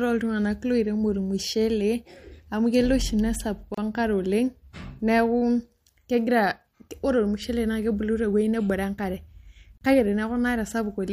toltung'anak loirem ormushele, amu kelo oshi nesapuku enkare oleng, neeku kegira, ore ormushele na kebulu tewoi nebore enkare. Kake teneeku inaare sapuk